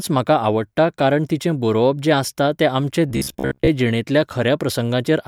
म्हाका आवडटा कारण तिचें बरोवप जें आसतां तें आमचे दिसपट्टे जिणेतल्या खऱ्या प्रसंगांचेर